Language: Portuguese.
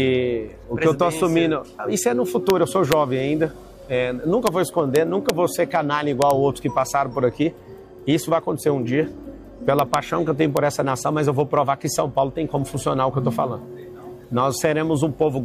E o que eu tô assumindo. Isso é no futuro, eu sou jovem ainda. É, nunca vou esconder, nunca vou ser canalha igual outros que passaram por aqui. Isso vai acontecer um dia pela paixão que eu tenho por essa nação, mas eu vou provar que São Paulo tem como funcionar o que eu estou falando. Nós seremos um povo